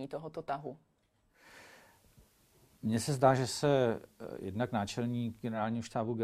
tohoto tahu? Mně se zdá, že se eh, jednak náčelník generálního štábu